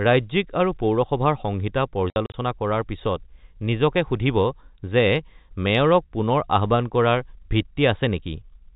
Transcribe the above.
ৰাজ্যিক আৰু পৌৰসভাৰ সংহিতা পৰ্যালোচনা কৰাৰ পিছত নিজকে সুধিব যে মেয়ৰক পুনৰ আহ্বান কৰাৰ ভিত্তি আছে নেকি?